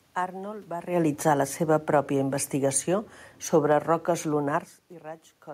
Arnold va realitzar la seva pròpia investigació sobre roques lunars i raigs